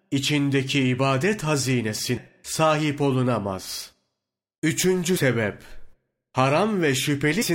içindeki ibadet hazinesine sahip olunamaz.'' Üçüncü sebep Haram ve şüpheli